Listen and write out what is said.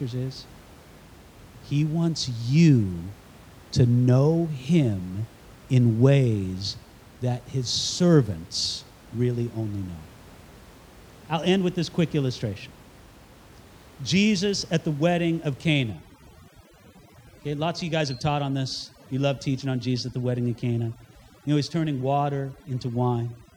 is he wants you to know Him in ways that His servants really only know. I'll end with this quick illustration Jesus at the wedding of Cana. Okay, lots of you guys have taught on this. You love teaching on Jesus at the wedding of Cana. You know, he's turning water into wine,